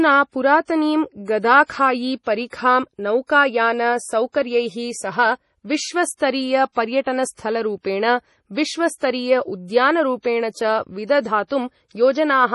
पुरातनीं गदाखायी परिखां नौकायान सौकर्यैः सह विश्व स्तरीय पर्यटनस्थलरूपेण विश्व स्तरीय उद्यानरूपेण च विदधातुं योजनाः